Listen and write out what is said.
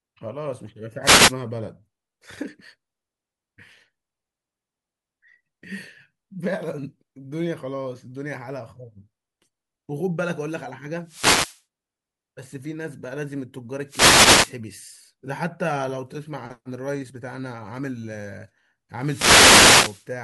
خلاص مش هيبقى في حاجة اسمها بلد فعلا الدنيا خلاص الدنيا حالها خالص وخد بالك أقول لك على حاجة بس في ناس بقى لازم التجار الكبيرة دي تتحبس ده حتى لو تسمع عن الرئيس بتاعنا عامل آه، عامل سجون جديدة وبتاع